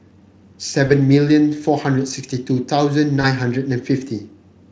seven million four hundred sixty two thousand nine hundred and fifty